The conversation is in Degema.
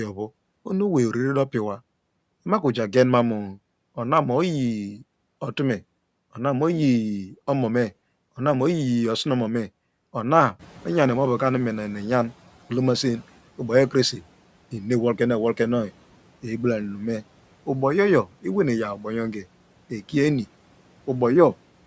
ovu ohonu oweyo oreredo piwa enaku ejagen manu ona moyi otume ona oyi omome ona oyi osino mome ona inyan imovuka menoyi inyaw gbolomase ubongonge ikieni uboyo